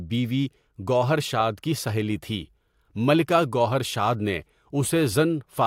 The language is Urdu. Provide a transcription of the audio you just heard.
بیوی گوہرشاد کی سہیلی تھی ملکه گوهر شاد نے اسے زن